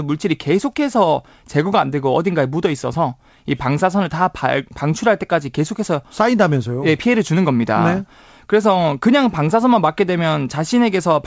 물질이 계속해서 제거가 안 되고 어딘가에 묻어 있어서 이 방사선을 다 발, 방출할 때까지 계속해서 쌓인다면서요? 예, 피해를 주는 겁니다. 네. 그래서 그냥 방사선만 맞게 되면 자신에게서